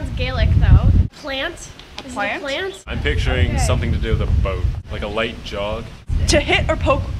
Gaelic though. Plant? A plant? plant? I'm picturing okay. something to do with a boat, like a light jog. To hit or poke